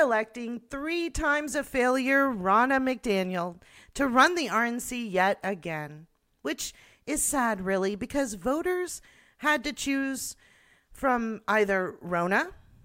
re-electing three times a failure Ronna McDaniel to run the RNC yet again, which is sad, really, because voters had to choose from either Ronna,